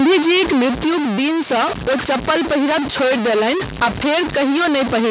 जीक मृत्युक दिनसँ ओ चप्पल पहिरब छोड़ि देलनि आ फेर कहियो नहि